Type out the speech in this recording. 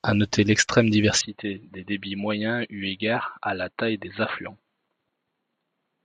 À noter l'extrême diversité des débits moyens eu égard à la taille des affluents.